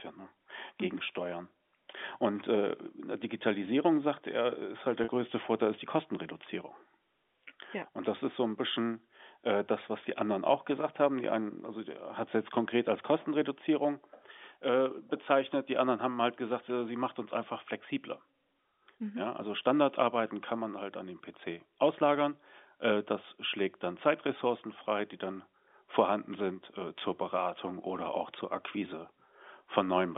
bisschen ne? gegensteuern. Und äh, Digitalisierung, sagt er, ist halt der größte Vorteil, ist die Kostenreduzierung. Ja. Und das ist so ein bisschen äh, das, was die anderen auch gesagt haben. Die einen, also hat es jetzt konkret als Kostenreduzierung äh, bezeichnet, die anderen haben halt gesagt, äh, sie macht uns einfach flexibler. Mhm. Ja, also Standardarbeiten kann man halt an den PC auslagern. Äh, das schlägt dann Zeitressourcen frei, die dann vorhanden sind äh, zur Beratung oder auch zur Akquise von neuen